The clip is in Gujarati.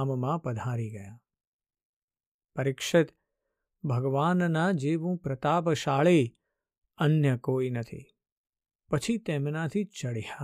ધામમાં પધારી ગયા પરીક્ષિત ભગવાનના જેવું પ્રતાપશાળી અન્ય કોઈ નથી પછી તેમનાથી ચઢ્યાતું